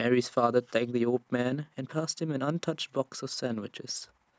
Mary's father thanked the old man and passed him an untouched box sandwiches